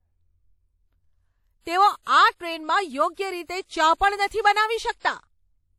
તેઓ આ ટ્રેનમાં યોગ્ય રીતે ચા પણ નથી બનાવી શકતા!